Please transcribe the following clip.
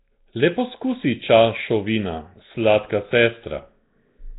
Le poskusi čašo vina, sladka sestra.